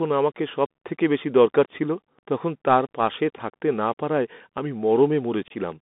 আমাকে সবথেকে বেশি দরকার ছিল, তখন তার পাশে থাকতে না পারায় আমি মরমে মরে ছিলাম।